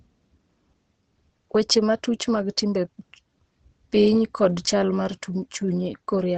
timbe piny kod chal mar kor